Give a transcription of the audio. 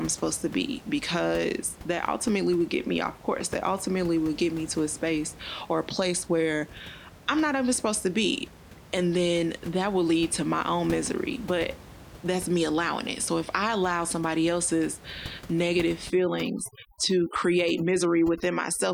I'm supposed to be because that ultimately would get me off course. That ultimately would get me to a space or a place where I'm not even supposed to be. And then that will lead to my own misery. But that's me allowing it. So if I allow somebody else's negative feelings to create misery within myself